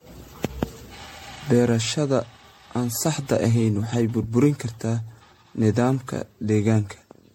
Beerashada aan saxda ahayn waxay burburin kartaa nidaamka deegaanka.